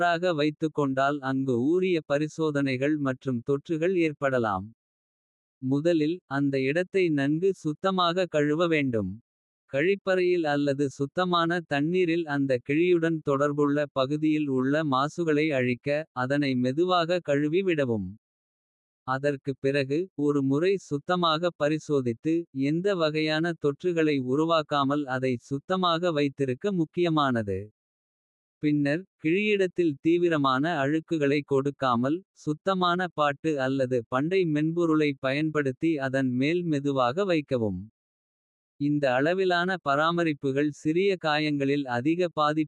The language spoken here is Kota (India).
தவறாக. வைத்துக்கொண்டால் அங்கு ஊறிய பரிசோதனைகள். மற்றும் தொற்றுகள் ஏற்படலாம் முதலில் அந்த இடத்தை நன்கு. சுத்தமாக கழுவ வேண்டும் கழிப்பறையில் அல்லது. சுத்தமான தண்ணீரில் அந்த கிழியுடன் தொடர்புள்ள. பகுதியில் உள்ள மாசுகளை அழிக்க அதனை மெதுவாக. கழுவி விடவும் அதற்குப் பிறகு ஒரு முறை சுத்தமாகப். பரிசோதித்து எந்த வகையான தொற்றுகளை. உருவாக்காமல் அதை சுத்தமாக வைத்திருக்க முக்கியமானது. பின்னர் கிழியிடத்தில் தீவிரமான அழுக்குகளைக் கொடுக்காமல். சுத்தமான பாட்டு அல்லது பண்டை மென்பொருளை. பயன்படுத்தி அதன் மேல் மெதுவாக வைக்கவும். இந்த அளவிலான பராமரிப்புகள் சிறிய காயங்களில். அதிக